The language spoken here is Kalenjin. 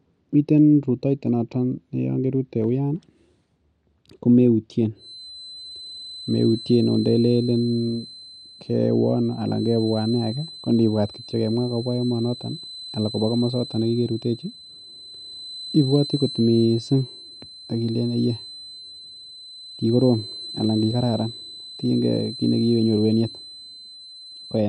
miten iman rutaito Yoon kewe uyan ko meytien. Okoth ndelenen keweano konibuat kemwa anan koba kamosoton kikerutechi ih ibuati kot missing akilenen . Ye kikorom anan kikararan tienge kit nekiibenyoru en yet ko